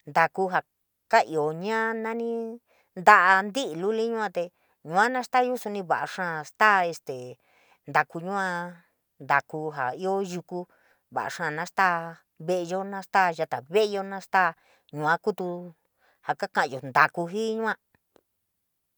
ndaku jaa kaaioo ñaa nani nta´a nti´i luli yuate yua nastayo suni va´a xaa etaa esete ndaku yua, ndaku jaa ioo yuku va´a xaa na staa ve´eyo, na staa yata veeyo na staa yua kutu jaa kaka´yo ndaku jii yua